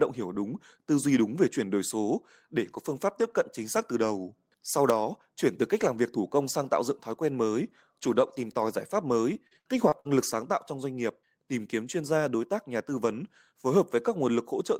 động hiểu đúng, tư duy đúng về chuyển đổi số để có phương pháp tiếp cận chính xác từ đầu. Sau đó, chuyển từ cách làm việc thủ công sang tạo dựng thói quen mới, chủ động tìm tòi giải pháp mới, kích hoạt năng lực sáng tạo trong doanh nghiệp, tìm kiếm chuyên gia, đối tác nhà tư vấn, phối hợp với các nguồn lực hỗ trợ